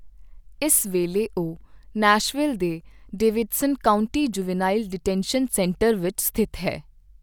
ਇਸ ਵੇਲੇ ਉਹ ਨੈਸ਼ਵਿਲ ਦੇ Davidson County juvenile detention centre ਵਿੱਚ ਸਥਿਤ ਹੈ।